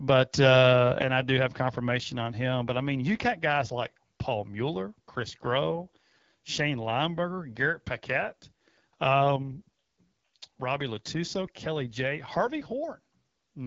but uh, and I do have confirmation on him. But I mean, you got guys like Paul Mueller, Chris Groh, Shane Lineberger, Garrett Paquette, um, Robbie Latuso, Kelley Jaye, Harvey Horne,